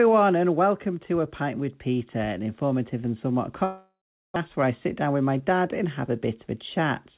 everyone, and welcome to A Pint with Peter, an informative and somewhat comedy podcast where I sit down with my dad and have a bit of a chat.